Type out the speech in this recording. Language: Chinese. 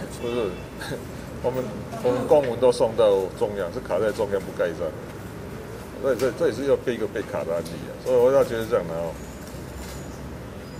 不是，我们公文都送到中央，是卡在中央不盖章，所以这这也是要背一个被卡的案例。所以我要觉得这样的哦。